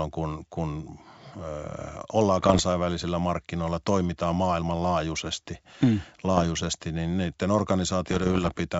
kun, kun ö, ollaan kansainvälisillä markkinoilla, toimitaan maailmanlaajuisesti, mm. laajuisesti, niin niiden organisaatioiden ylläpitäminen